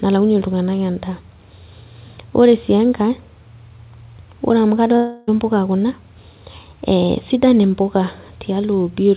nalaunye iltung'anak endaa. Ore si enkae, ore amu kadolta mpuka kuna, sidan impuka tialo